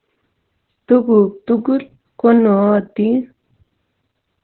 Tuguk tukul ko nootin.